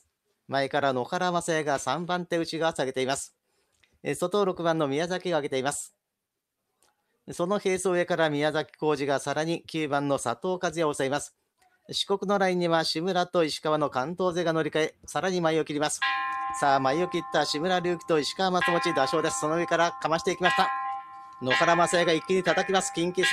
前から野原雅也が3番手内側下げています。外6番の宮崎が上げています。その並走上から宮崎浩二がさらに9番の佐藤和也を抑えます。四国のラインには志村と石川の関東勢が乗り換え、さらに前を切ります。さあ、前を切った志村隆起と石川松持、打賞です。その上からかましていきました。野原雅也が一気に叩きます。近畿3